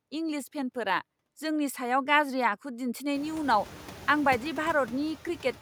English फेनफोरा जोंनि सायाव गाज्रि आखु दिन्थिनायनि उनाव आंबायदि भारतनि क्रिकेट